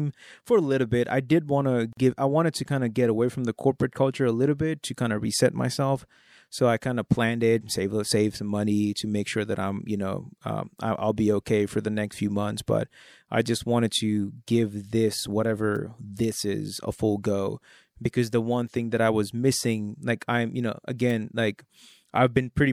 for a little bit. I did want to give, I wanted to kind of get away from the corporate culture a little bit to kind of reset myself. So I kind of planned it, save save some money to make sure that I'm, you know, um, I'll be okay for the next few months. But I just wanted to give this, whatever this is, a full go because the one thing that I was missing, like I'm, you know, again, like I've been pretty